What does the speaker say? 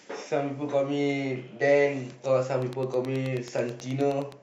some people call me Dan call some people call me Santino